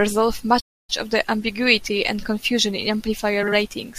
resolve much of the ambiguity and confusion in amplifier ratings.